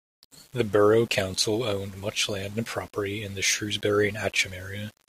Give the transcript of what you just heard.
The borough council owned much land and property in the Shrewsbury and Atcham area.